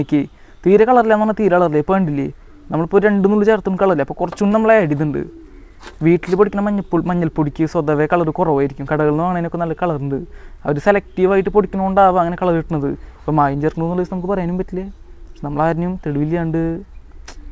തോന്നിക്ക് തീരെ എന്ന് പറഞ്ഞാൽ തീരെ കളറില്ല ഇപ്പോൾ കണ്ടില്ലേ നമ്മളിപ്പോൾ രണ്ട് നുള്ളി ചേർത്തും കളറില്ല അപ്പോൾ കുറച്ചും നമ്മൾ ആഡ് ചെയ്തിട്ടുണ്ട് വീട്ടിൽ പൊടിക്കുന്ന മഞ്ഞപ്പൊടി മഞ്ഞൾപ്പൊടിക്ക് സ്വതവേ കളർ കുറവായിരിക്കും കടകളിൽ നിന്ന് വാങ്ങാനൊക്കെ നല്ല കളറുണ്ട് അവർ സെലക്റ്റീവായിട്ട് പൊടിക്കണോണ്ടാവാം അങ്ങനെ കളർ കിട്ടുന്നത് ഇപ്പോൾ മായം ചേർക്കുന്നു എന്നുള്ള നമുക്ക് പറയാനും പറ്റില്ല പക്ഷെ നമ്മൾ ആരും തെളിവില്ലാണ്ട്